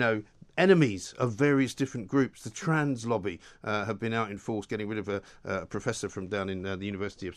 know, enemies of various different groups. The trans lobby uh, have been out in force getting rid of a, a professor from down in uh, the University of